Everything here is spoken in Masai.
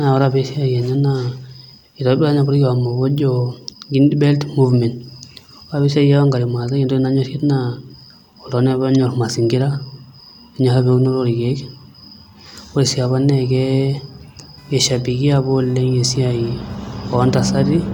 naa ore apa esiai enye naa iterua apa orkioma obo ojo Green Belt Movement, ore apa esiai e Wangari Mathaai naa entoki nanyorie naa oltung'ani apa onyorr mazingira enyorr apa eunoto orkeek ore sii apa naa ke kishabikia apa oleng' esiai oontasati